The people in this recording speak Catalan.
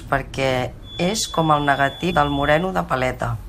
perquè és com el negatiu del moreno de paleta.